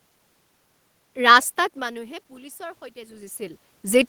ৰাস্তাত মানুহে পুলিচৰ সৈতে যুঁজিছিল যেতিয়া